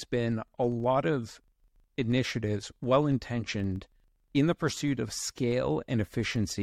been a lot of initiatives, well intentioned, in the pursuit of scale and efficiency